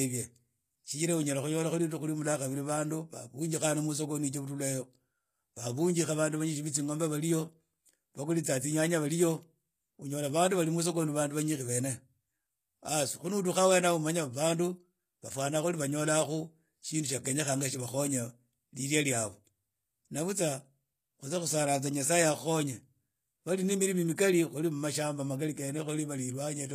shijira unyala khunyola banu bakhunjika banu musokoni icheptulu bakhulitsa tsinyanya bali ho unyola banu bari musokhoni banyinge bene baas khu ni uuka hene aho umanye bantu bafwana khuli bayola khu shinu khuli tsibakhonye lilia liabo na butsa khutse khusalanga tsa nyasaye akhukhonye bali na milimi mikhari bali elwanyi eyo bali